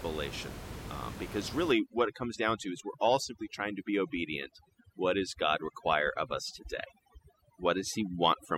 self-revelation. Um, because really, what it comes down to is we're all simply trying to be obedient. What does God require of us today? What does He want from